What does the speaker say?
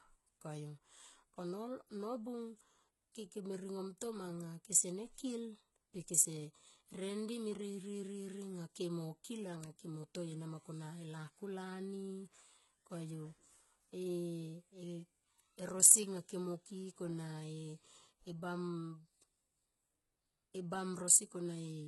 koyu ko nolo nobung ke ke me ringomtom anga kese kil per kese redim e rie, rie, rie nga ke mo kil anga kemo toi enama kena e lakulani koyu e, e erosi anga kemo ki i koma e bam rosi kena e